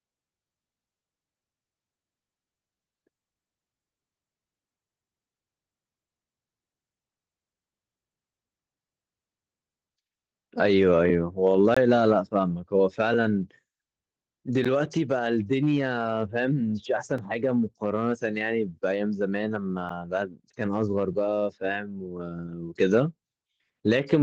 ايوه ايوه والله لا لا فاهمك هو فعلا دلوقتي بقى الدنيا فاهم مش احسن حاجه مقارنه يعني بايام زمان لما الواحد كان اصغر بقى فاهم و- وكده لكن